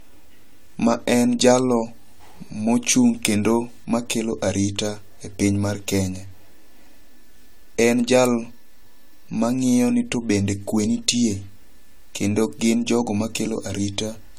ma en jalno mochung' kendo ma kelo arita e piny mar Kenya. En jal mang'iyo ni tobe kwe nitie kendo gin jogo makelo arita